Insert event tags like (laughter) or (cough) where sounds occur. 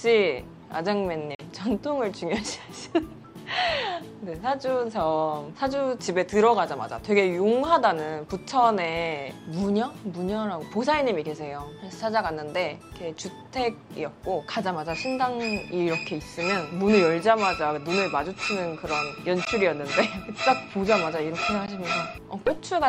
역시 아장맨님 전통을 중요시 하시는 네, 사주 점 사주 집에 들어가자마자 되게 용하다는 부천에 무녀? 무녀라고 보살님이 계세요. 그래서 찾아갔는데 이게 주택이었고 가자마자 신당이 이렇게 있으면 문을 열자마자 눈을 마주치는 그런 연출이었는데 (laughs) 딱 보자마자 이렇게 하시면서 어, 고추가